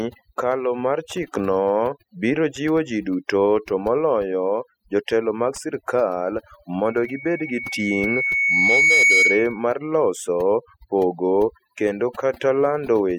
kalo mar chikno "biro jiwo ji duto, to moloyo, jotelo mag sirkal, mondo gibed gi ting ' momedore mar loso, pogo, kendo/kata lando